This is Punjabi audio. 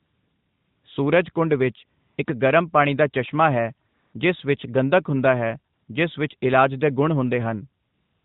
ਸੂਰਜਕੁੰਡ ਵਿੱਚ ਇੱਕ ਗਰਮ ਪਾਣੀ ਦਾ ਚਸ਼ਮਾ ਹੈ ਜਿਸ ਵਿੱਚ ਗੰਧਕ ਹੁੰਦਾ ਹੈ ਜਿਸ ਵਿੱਚ ਇਲਾਜ ਦੇ ਗੁਣ ਹੁੰਦੇ ਹਨ।